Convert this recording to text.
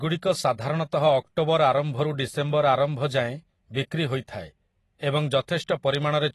ସେଗୁଡ଼ିକ ସାଧାରଣତଃ ଅକ୍ଟୋବର ଆରମ୍ଭରୁ ଡିସେମ୍ବର ଆରମ୍ଭ ଯାଏଁ ବିକ୍ରି ହୋଇଥାଏ ଏବଂ ଯଥେଷ୍ଟ ପରିମାଣରେ